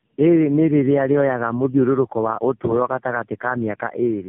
Rĩrĩ nĩ rĩrĩa rĩoyaga mũthiũrũrũko wa ũturo gatagatĩ ka mĩaka ĩrĩ